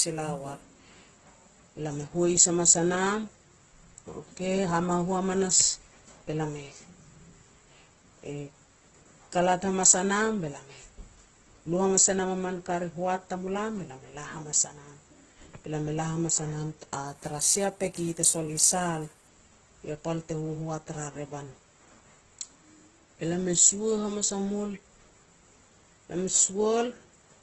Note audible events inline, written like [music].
sila uar." Be lam hois hamas a nam, okay hamahu hamanas be lam e-e kalat hamas a nam, be lam e lui hamas e nam a min ka ri hoat i tamulam be lam e la hamas a nam. Be lam e la hamas a nam [hesitation] tara sia peki te sol i Sal, pal te hohoat ria revan. [noise] Be lam e sua hamas a mul, lam i sual,